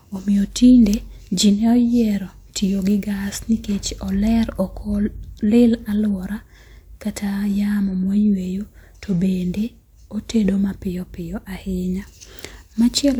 Omiyo tinde ji noyiero tiyo gi gas nikech oler ok olil aluora kata yamo ma wayueyo to bende otedo mapiyo piyo ahinya. Machielo